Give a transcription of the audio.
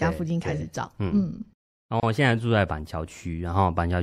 家附近开始找，嗯。然后我现在住在板桥区，然后板桥